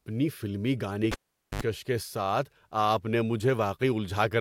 اپنی فلمی گانے پیشکش کے ساتھ آپ نےمجھے واقعی الجھا کر